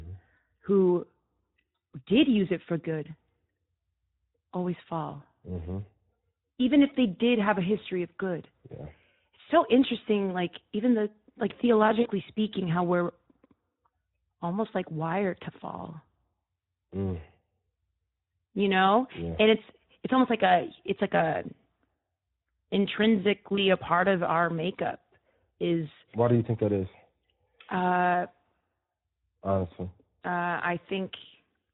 mm-hmm. who did use it for good always fall. Mm-hmm. Even if they did have a history of good. Yeah. It's so interesting, like, even the, like, theologically speaking, how we're almost like wired to fall. Mm. You know? Yeah. And it's, it's almost like a, it's like a, intrinsically a part of our makeup is why do you think that is uh honestly uh i think